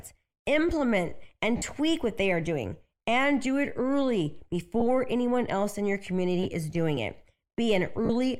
Implement and tweak what they are doing and do it early before anyone else in your community is doing it. Be an early